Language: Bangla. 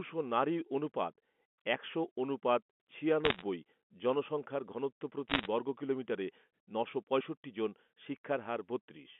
ও নারীর অনুপাত একশো অনুপাত ছিয়ানব্বই, জনসংখ্যার ঘনত্ব প্রতি বর্গ কিলোমিটারে নশো পঁয়ষট্টি জন, শিক্ষার হার বত্রিশ